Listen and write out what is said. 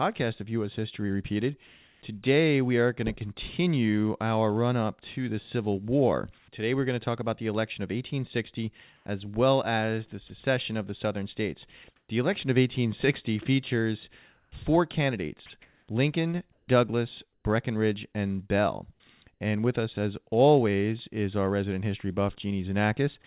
podcast of U.S. History Repeated. Today, we are going to continue our run up to the Civil War. Today, we're going to talk about the election of 1860 as well as the secession of the Southern states. The election of 1860 features four candidates Lincoln, Douglas, Breckinridge, and Bell. And with us, as always, is our resident history buff, Jeannie Zanakis.